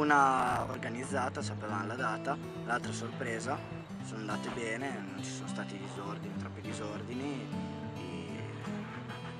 una organizzata, sapevamo la data, l'altra sorpresa sono andate bene, non ci sono stati disordini, troppi disordini,